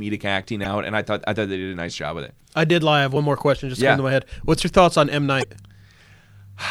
comedic acting out, and I thought I thought they did a nice job with it. I did lie. I have one more question just yeah. came to my head. What's your thoughts on M Night?